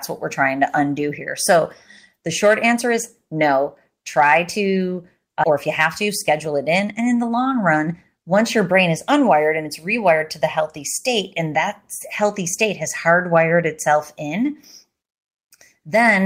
what we're trying to undo here. So the short answer is no. Try to uh, or if you have to, schedule it in. And in the long run, once your brain is unwired and it's rewired to the healthy state, and that healthy state has hardwired itself in, then,